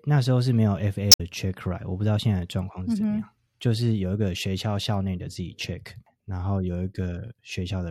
那时候是没有 FA 的 check right。我不知道现在的状况是怎么样，就是有一个学校校内的自己 check，然后有一个学校的